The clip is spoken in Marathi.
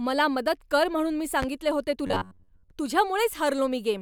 मला मदत कर म्हणून मी सांगितले होते तुला! तुझ्यामुळेच हारलो मी गेम!